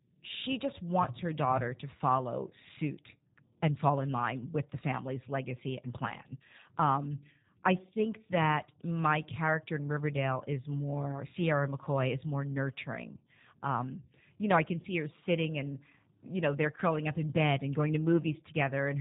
She just wants her daughter to follow suit and fall in line with the family's legacy and plan. Um, I think that my character in Riverdale is more, Sierra McCoy is more nurturing. Um, you know, I can see her sitting and, you know, they're curling up in bed and going to movies together and